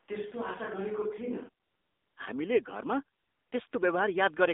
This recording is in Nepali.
त्यस्तो आशा गरेको थिइनँ। हामीले घरमा त्यस्तो व्यवहार याद गरेका